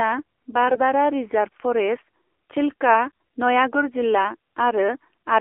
Barbara reserve forest, Chilika, Nayagarh जिल्ला आरो